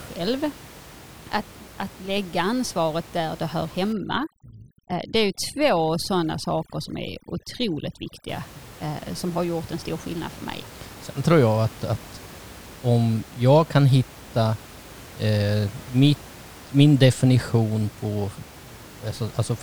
själv. Att, att lägga ansvaret där det hör hemma. Mm. Eh, det är ju två sådana saker som är otroligt viktiga, mm. Eh, som har gjort en stor skillnad för mig. Sen tror jag att, att om jag kan hitta eh, mitt, min definition på alltså, alltså